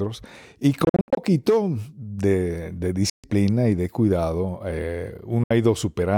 y con un poquito de, disciplina y de cuidado, eh, uno ha ido superando